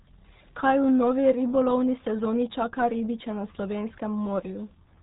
Kaj v novi ribolovni sezoni čaka ribiče na slovenskem morju?